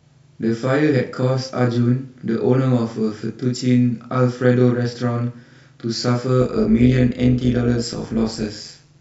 the fire had caused Arjun the owner of a Fettuccine Alfredo restaurant to suffer a million N T dollars of losses